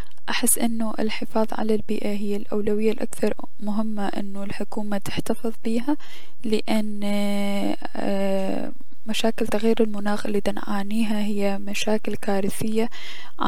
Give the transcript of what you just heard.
احس انو الحفاظ على البيئة هي الأولوية الأكثر مهمة انو الحكومة تحتفظ بيها لأن ايي- مشاكل تغيير المناخ الي احنا دنعانيها هي مشاكل كارثية